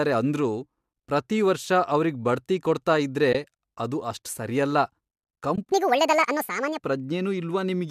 ಅಂದ್ರೂ ಪ್ರತೀವರ್ಷ ಅವ್ರಿಗ್ ಬಡ್ತಿ ಕೊಡ್ತಾ ಇದ್ರೆ ಅದು ಅಷ್ಟ್ ಸರಿಯಲ್ಲ, ಕಂಪ್ನಿಗೂ ಒಳ್ಳೇದಲ್ಲ ಅನ್ನೋ ಸಾಮಾನ್ಯ ಪ್ರಜ್ಞೆನೂ ಇಲ್ವಾ ನಿಮ್ಗೆ?!